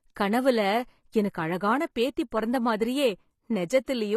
கனவுல, எனக்கு அழகான பேத்தி பொறந்த மாதிரியே, நெஜத்திலும்